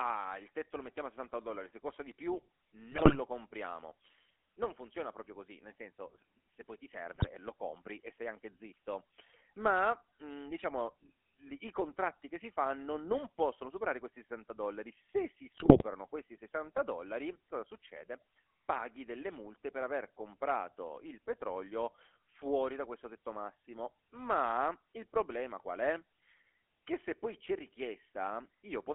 ah, il tetto lo mettiamo a 60 dollari, se costa di più non lo compriamo. Non funziona proprio così, nel senso, se poi ti serve eh, lo compri e stai anche zitto. Ma, mhmm, diciamo, i contratti che si fanno non possono superare questi 60 dollari. Se si superano questi 60 dollari, cosa succede? Paghi delle multe per aver comprato il petrolio fuori da questo tetto massimo. Ma il problema qual è? che se poi c'è richiesta, io posso